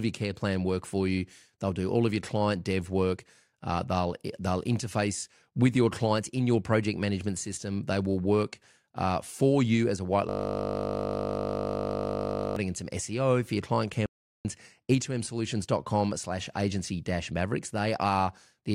of your care plan work for you, they'll do all of your client dev work. Uh, they'll they'll interface with your clients in your project management system. They will work uh, for you as a white and some SEO for your client campaigns. E2MSolutions.com slash agency dash mavericks. They are the